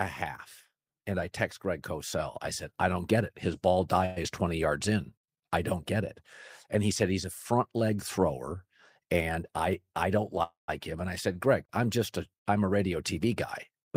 a half and I text Greg Cosell. I said, I don't get it. His ball dies 20 yards in. I don't get it. And he said he's a front leg thrower and I I don't like him. And I said, Greg, I'm just a I'm a radio TV guy